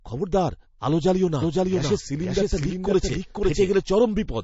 খবরদার আলো জ্বালিয়ো না! গ্যাসের সিলিন্ডারটা লিক করেছে, ফেটে গেলে চরম বিপদ।